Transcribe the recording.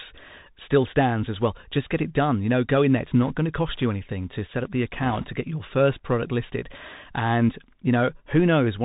still stands as well. Just get it done. You know, go in there. It's not going to cost you anything to set up the account to get your first product listed. And, you know, who knows? One